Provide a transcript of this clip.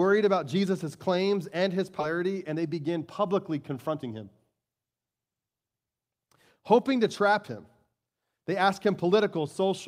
worried about Jesus' claims and his popularity, and they begin publicly confronting him hoping to trap him. They ask him political, social,